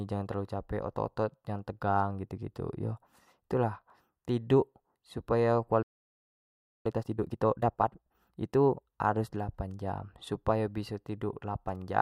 jangan terlalu capek, otot-otot tegang gitu-gitu, itu lah tiduk supayo kualitas tiduk kito dapat itu harus delapan jam suapayo biso tiduk delapan jam